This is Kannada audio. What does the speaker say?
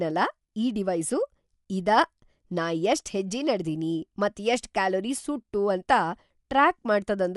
ಈ ಡಿವೈಸು ಇದ ನಾ ಎಷ್ಟ್ ಹೆಜ್ಜಿ ನಡದೀನಿ ಮತ್‌ ಎಷ್ಟ್ ಕ್ಯಾಲೋರಿ ಸುಟ್ವು ಅಂತ ಟ್ರಾಕ್‌ ಮಾಡ್ತದಂದ್ರ